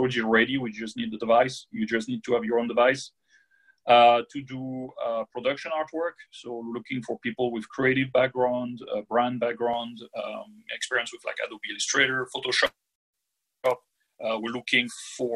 ready. We just need the device. You just need to have your own device. Uh, to do uh, production artwork. So looking for people with creative background, uh, brand background, um, experience with like Adobe Illustrator, Photoshop. we're looking